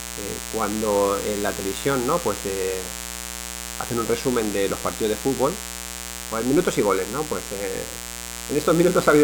Eh, cuando en la televisión, ¿no? Pues eh, hacen un resumen de los partidos de fútbol, pues minutos y goles, ¿no? Pues en estos minutos ha habido